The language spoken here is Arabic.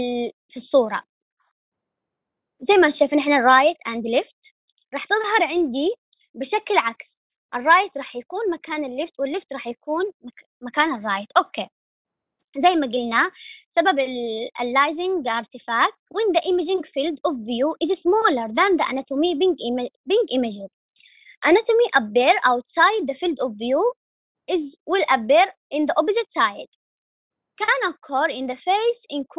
في الصوره زي ما شايفين احنا الرايت اند ليفت راح تظهر عندي بشكل عكس الرايت راح يكون مكان الليفت والليفت راح يكون مكان الرايت اوكي زي ما قلنا سبب اللايزنج artifact when the imaging field of view is smaller than the anatomy being, ima being imaged anatomy appear outside the field of view is will appear in the opposite side can occur in the face